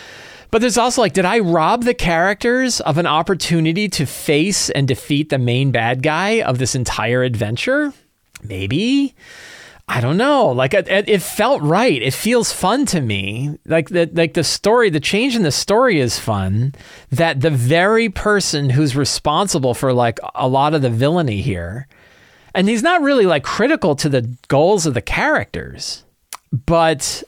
But there's also like, did I rob the characters of an opportunity to face and defeat the main bad guy of this entire adventure? Maybe. I don't know. Like it, it felt right. It feels fun to me. Like the like the story, the change in the story is fun. That the very person who's responsible for like a lot of the villainy here and he's not really like critical to the goals of the characters, but